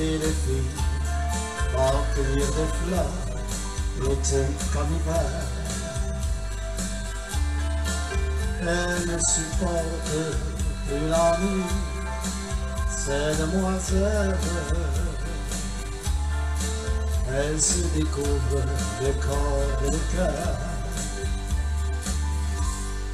Et les filles vont cueillir des fleurs l'automne comme hiver Elles ne supportent plus de Ces demoiselles Elles se découvrent des corps et des cœur